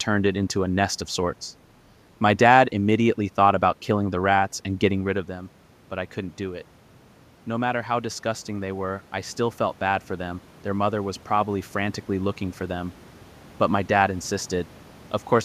turned it into a nest of sorts. My dad immediately thought about killing the rats and getting rid of them, but I couldn't do it. No matter how disgusting they were, I still felt bad for them. Their mother was probably frantically looking for them, but my dad insisted. Of course,